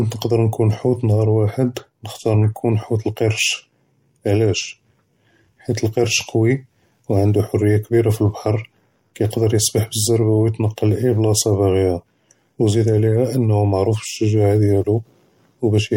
כּוֹנְת נְקַדֵּר נְכוּן חוּת נְהַאר וָאחֵד נְחְ'תַאר נְכוּן חוּת אֶלְקִרְש, עְלַאש? חִית אֶלְקִרְש קְוִי וְעְנְדוּ חְרִיַּה כְּבִּירָה פֶּאלְבַּחְר, כַּיְקְדֶר יִסְבַּח בִּזְּרְבָּה וְיִתְנַקַּל לְאַי בְּלַאסָה בָּאגִיהָ, וְזִיד עָלִיהָ אַנָּה מַעְרוּף בִּאֶשְּׁגָּעָה דִּיַאלוּ וּבַאש